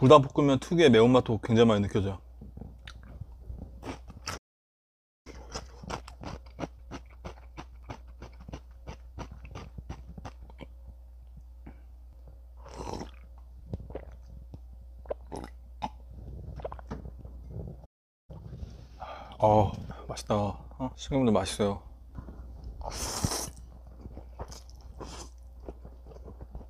불닭볶음면 특유의 매운맛도 굉장히 많이 느껴져요. 어. 맛있다 어? 식감도 맛있어요